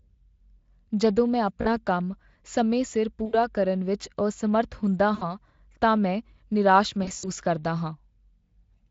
ਜਦੋਂ ਮੈਂ ਆਪਣਾ ਕੰਮ ਸਮੇਂ ਸਿਰ ਪੂਰਾ ਕਰਨ ਵਿੱਚ ਅਸਮਰੱਥ ਹੁੰਦਾ ਹਾਂ ਤਾਂ ਮੈਂ ਨਿਰਾਸ਼ ਮਹਿਸੂਸ ਕਰਦਾ ਹਾਂ।